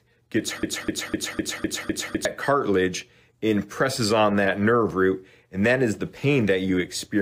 gets that cartilage and presses on that nerve root, and that is the pain that you experience